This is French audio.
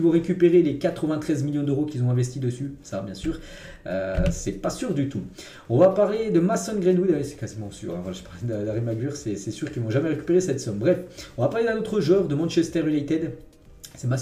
vont récupérer les 93 millions d'euros qu'ils ont investis dessus Ça, bien sûr, euh, c'est pas sûr du tout. On va parler de Mason Greenwood. c'est quasiment sûr. Hein, je parle d'Harry Maguire, c'est sûr qu'ils vont jamais récupérer cette somme. Bref, on va parler d'un autre joueur de Manchester United c'est Mason